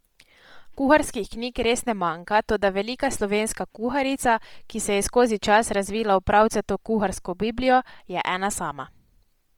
Kuharskih knjig res ne manjka, toda Velika slovenska kuharica, ki se je skozi čas razvila v pravcato kuharsko biblijo, je ena sama.